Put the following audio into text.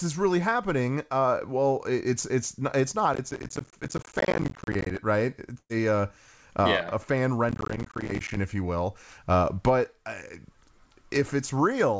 is really happening. Uh, well, it's it's it's not. It's it's a it's a fan created, right? It's a uh, yeah. a fan rendering creation, if you will. but if it's real,